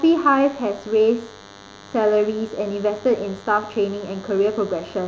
Hive has raised salaries and invested in staff training and career progression